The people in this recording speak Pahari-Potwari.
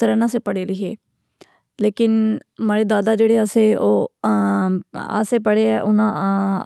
طرح نہ سے پڑھے لکھے۔ لیکن ماڑے دادا جڑے اسے او اسے پڑھے۔ اناں